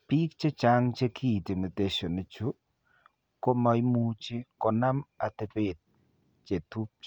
Biik chechang' che kiinti mutations chu komo muchi konom atepet che tupcho.